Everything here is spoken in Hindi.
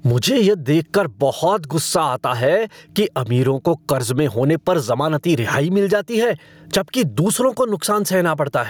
मुझे यह देखकर बहुत गुस्सा आता है कि अमीरों को कर्ज में होने पर ज़मानती रिहाई मिल जाती है जबकि दूसरों को नुकसान सहना पड़ता है।